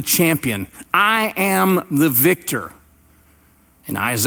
champion. I am the victor. And Isaiah